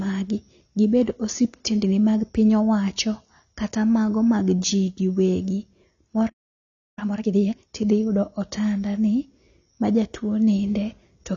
magi, gibed osiptendni mag piny owacho kata mago mag ji giwegi. Mora mora kidhiye tidhiyudo otanda ni ma jatuo ninde, to